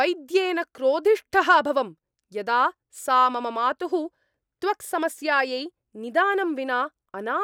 वैद्येन क्रोधिष्ठः अभवम् यदा सा मम मातुः त्वक्समस्यायै निदानं विना